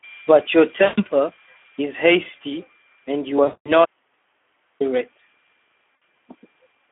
But your temper is hasty and you not considerate.